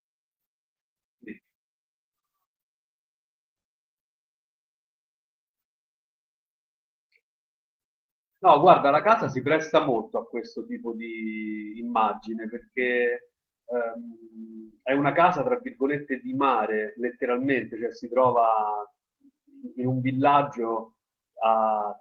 sì. No, guarda, la casa si presta molto a questo tipo di immagine perché ehm, è una casa, tra virgolette, di mare, letteralmente, cioè si trova in un villaggio ha-